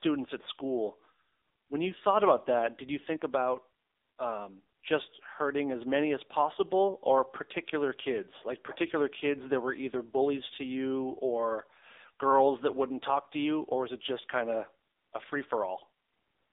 students at school. When you thought about that, did you think about um, just hurting as many as possible, or particular kids, like particular kids that were either bullies to you or girls that wouldn't talk to you, or was it just kind of a free for all?